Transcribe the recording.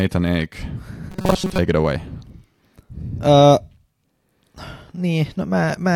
Nathan Ake. Kassu, take it away. Uh, niin, no mä, mä